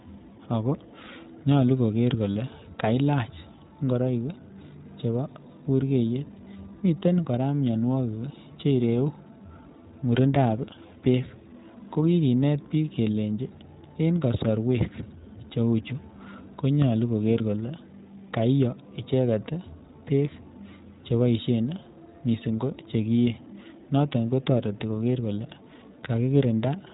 ak ko nyolu koker kolee kilach ingoroik chebo burkeiyet, miten kora mionwokik chereu murindab beek ko kikinet biik kelenchi en kosorwek cheuchu konyolu koker kole kaiyo icheket beek cheboishen mising ko chekiyee, noton kotoreti koker kolee kakikirinda